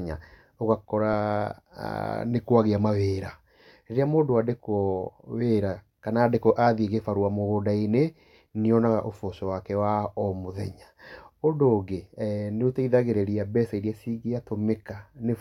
ũgakora nĩkwagĩa mawĩra. Rĩrĩa mũndũ andĩkwo wĩra, kana andĩkwo athiĩ gĩbarũa mũgũnda-inĩ, nĩ onaga ũboco wake wa o mũthenya. Ũndũ ũngĩ, nĩ ũteithagĩrĩria mbeca irĩa cingĩatũmĩka nĩ